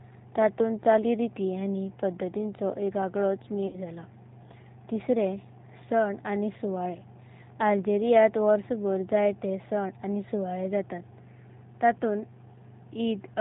ततुंता चालीरीती आनी पद्धतींचोएक आगळोच मेलो जालो। उत्सव आनी उत्सव अल्जेरीयेंत वार्षाभर खूबा उत्सव आनी उत्सव जातात। ततुंता